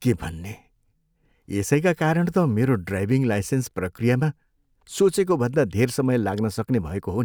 के भन्ने? यसैका कारण त मेरो ड्राइभिङ लाइसेन्स प्रक्रियामा सोचेको भन्दा धेर समय लाग्नसक्ने भएको हो